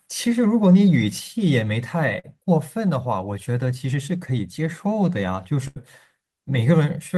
其实如果你语气也没太过分的话，我觉得其实是可以接受的呀。就是每个人虽